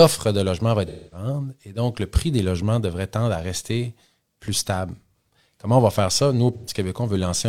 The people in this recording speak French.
l'offre de logements va être grande et donc le prix des logements devrait tendre à rester plus stable. Comment on va faire ça? Nous, au québécois, on veut lancer